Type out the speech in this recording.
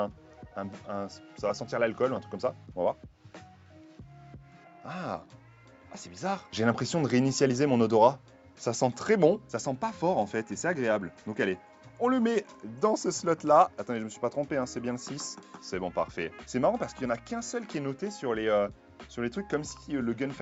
ça va sentir l'alcool, un truc comme ça. On va voir. Ah ah, c'est bizarre. J'ai l'impression de réinitialiser mon odorat. Ça sent très bon, ça sent pas fort en fait, et c'est agréable. Donc allez, on le met dans ce slot-là. Attendez, je me suis pas trompé, hein, c'est bien le 6. C'est bon, parfait. C'est marrant parce qu'il y en a qu'un seul qui est noté sur les, euh, sur les trucs comme si euh, le gunfire,